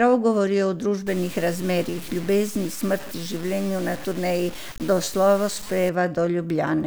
govorijo o družbenih razmerjih, ljubezni, smrti, življenju na turneji, do slavospeva do Ljubljane.